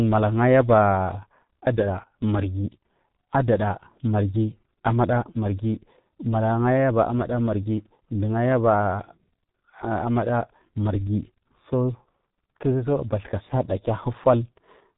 malagu ayaba adada marghi adada marghi anda marghi mala ugu ayaba abada marghi mdugu ayaba abada marghi so kuku ku bathuka sayarda kiu ahufal